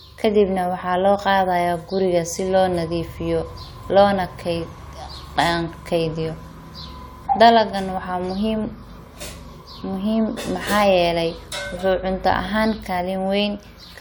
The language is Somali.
kadib waxaa loqadha xafada si u ujawin dalaga muhiim maxaa yele wuxuu cunta ahan